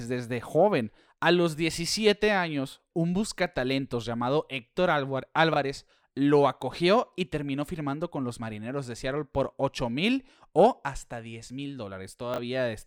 desde joven. A los 17 años, un buscatalentos llamado Héctor Álvarez lo acogió y terminó firmando con los marineros de Seattle por 8 mil o hasta 10 mil dólares. Todavía